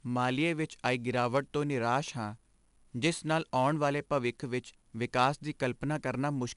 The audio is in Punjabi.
ਮਾਲੀਏ ਵਿੱਚ ਆਈ ਗਿਰਾਵਟ ਤੋਂ ਨਿਰਾਸ਼ ਹਾਂ, ਜਿਸ ਨਾਲ ਆਉਣ ਵਾਲੇ ਭਵਿੱਖ ਵਿੱਚ ਵਿਕਾਸ ਦੀ ਕਲਪਨਾ ਕਰਨਾ